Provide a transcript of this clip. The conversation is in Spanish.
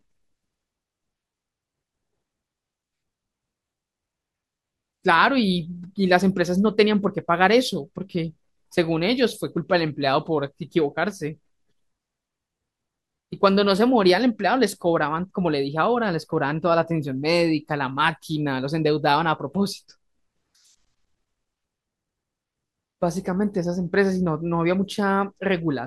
Claro, y, y las empresas no tenían por qué pagar eso, porque según ellos fue culpa del empleado por equivocarse. Y cuando no se moría el empleado, les cobraban, como le dije ahora, les cobraban toda la atención médica, la máquina, los endeudaban a propósito. Básicamente esas empresas, y no, no había mucha regulación,